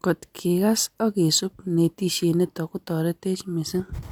kot kikas ak kesub netishiet nito kotaretech mising